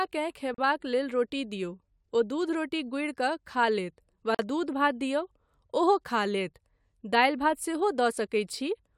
खयबाक लेल रोटी दियौ, ओ दूध रोटी गूड़ि कऽ खा लैत वा दूध भात दियौ, ओहो खा लैत, दालि भात सेहो दऽ सकैत छी